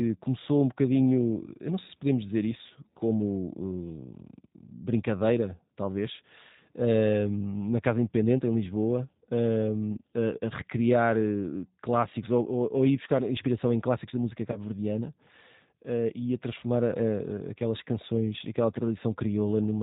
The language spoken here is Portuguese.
começou um bocadinho, eu não sei se podemos dizer isso como uh, brincadeira, talvez, um, na Casa Independente, em Lisboa, um, a, a, recriar uh, clássicos ou, ou, ou, ir buscar inspiração em clássicos da música cabo-verdiana. Uh, e a transformar aquelas canções, aquela tradição crioula, numa